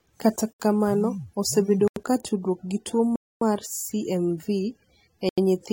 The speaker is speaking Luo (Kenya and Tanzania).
Kata kamano, osebedo ka tudruok gi tuo mar CMV (CMV) e nyithindo